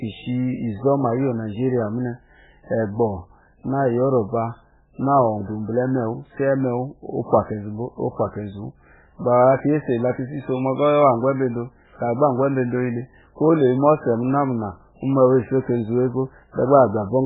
yesé ìzo má iyó nigeriá míné egbó gba ɔydu wu mba léméwúsá mewu ko eyoruba ki gba gba laki yesé agwai mbedo ta tai gba a gwai mbe do ɔyi le kolo yi mosé munamuna maewu ose kézú wii égó gba agba vɔgó